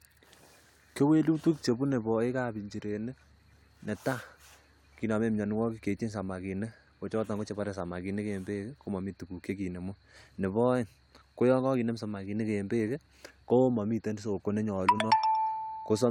Kewelutik chebunee boikab njirenik, netaa kinomen mianwogik cheityin samakinik, kochoton kochebore samakinik en beek ii komo mii tuguk chekinemun, ne bo aeng koo yongo kinem samakinik en beek komiten soko nenyolunot